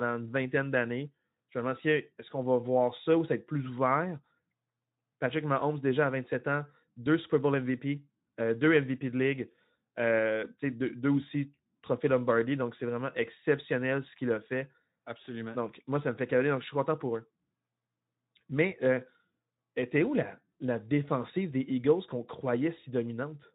pendant une vingtaine d'années. Je me demande est-ce qu'on va voir ça ou ça va être plus ouvert? Patrick Mahomes, déjà à 27 ans, deux Super Bowl MVP, euh, deux MVP de ligue, euh, deux, aussi trophées Lombardi. Donc, c'est vraiment exceptionnel ce qu'il a fait. Absolument. Donc, moi, ça me fait cavalier, Donc, je suis content pour eux. Mais, euh, était où la, défensive des Eagles qu'on croyait si dominante?